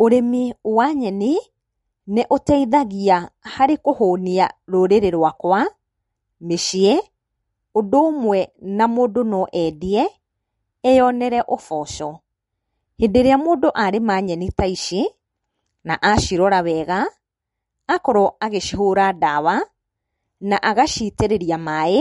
Ũrĩmi wa nyeni, nĩ ũteithagia harĩ kũhũnia rũrĩrĩ rwakwa, mĩciĩ, ũndũ ũmwe na mũndũ no endie, eyonere ũboco. Hĩndĩ ĩrĩa mũndũ arĩma nyeni ta ici na acirora wega, akorwo agĩcihũra ndawa, na agaciitĩrĩra maaĩ,